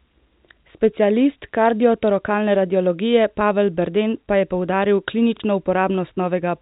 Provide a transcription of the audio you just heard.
Specialist kardiotorakalne radiologije Pavel Berden pa je poudaril klinično uporabnost novega